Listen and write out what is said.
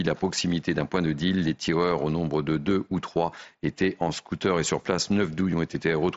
à proximité d'un point de deal. Les tireurs, au nombre de deux ou trois, étaient en scooter et sur place, neuf douilles ont été